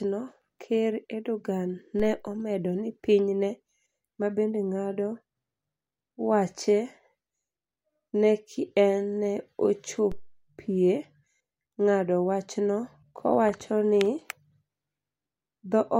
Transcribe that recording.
ker Erdogan ne omedo ni piny ne, mabende ng'ado wache ne ki en ne ochopie ng'ado wachno kowachoni dhoot